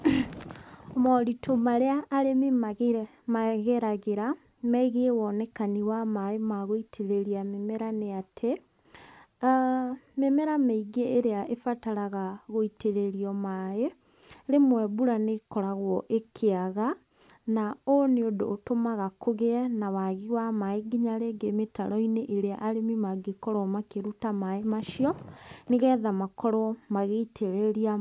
Moritũ marĩa arĩmi megeragĩra megiĩ maaĩ ma gũitĩrĩria mĩmera nĩ ati: mĩmera mĩingĩ ĩrĩa ĩbataraga gũitĩrĩrio maaĩ, rĩmwe mbura nĩ ĩkoragwo ĩkĩaga, na ũũ nĩ ũndũ ũtũmaga kũgie na waagi wa maaĩ nginya rĩngĩ mĩtaro-ini ĩrĩa arĩmi mangĩkorwo makĩruta maaĩ macio, nĩ getha makorwo magĩitĩrĩria